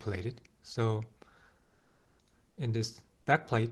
manipulated. So in this backplate,